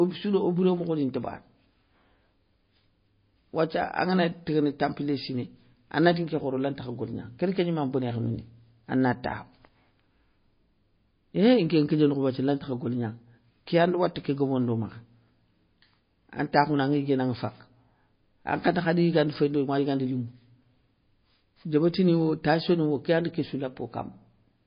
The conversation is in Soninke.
ogue souydo o biré mokho ni nta bana. Wathia angana gni taŋana tampilé siné, anati nké khoro lantakha golignanŋa, két kén ndima ma boné khénoundinŋe, ana takhou hééé nké ga kigné nokhou bé wathia lantakha golignanŋa, kéyandi waté ké gobondi o makha. An takhouna anŋa yiguéné anŋa faka, ankate khadi yigande féyindo ma yigande linŋou, diébétini wo tassio ni wo kéya ni késsou lapo kama,